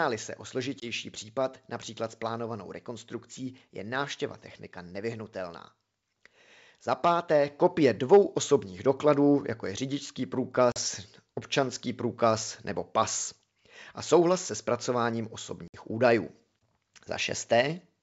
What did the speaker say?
se o složitější případ, například s plánovanou rekonstrukcí, je návštěva technika nevyhnutelná. Za páté, kopie dvou osobních dokladů, jako je řidičský průkaz, občanský průkaz nebo pas a souhlas se zpracováním osobních údajů. Za šesté,